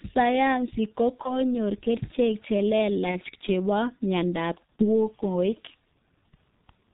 Sayansi kokoyor kerchek chelelach chepore miandap tukoek.